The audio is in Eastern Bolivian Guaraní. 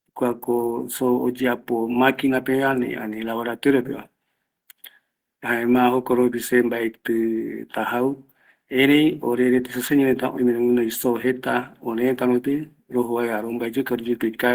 jokuako soo oyeapo maquina peva, ani laboratorio peva, jaema jokoropi se mbaetɨta jau, erei ore isoseño reta oime roguinoi soo jeta örërëtä rupi rojo vaera rombaeyuka